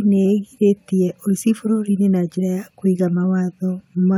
nĩ ĩgiritie ũici bũrũriinĩ na njĩra ya Kũiga mawatho